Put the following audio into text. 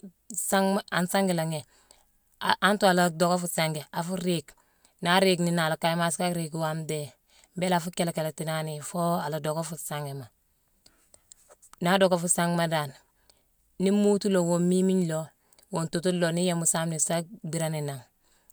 sangma-an sangi langhi, ante a la docka fuu sangi, afu riik. Naa riik néénaa, a la kaye mass ka riik waame ndhéé. Mbééla afu kéle- kéléti naa yi foo ala docka fuu sangima. Naa docka fuu sangema dan, nii muutu loo, woo mmiimigne loo, ntuutude loo, ni yamma saame ni sa bhiirani nangh,